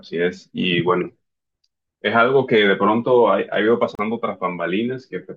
así es. Y bueno, es algo que de pronto ha, ha ido pasando tras bambalinas, que te